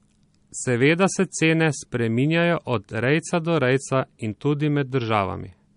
Seveda se cene spreminjajo od rejca do rejca in tudi med državami ...